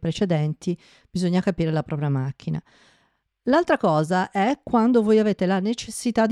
precedenti, bisogna capire la propria macchina. L'altra cosa è quando voi avete la necessità di